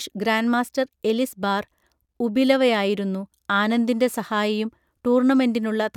grand master Elizbar ഉബിലവയായിരുന്നു ആനന്ദിൻ്റെ സഹായിയും ടൂർണമെൻറ്റിനുള്ള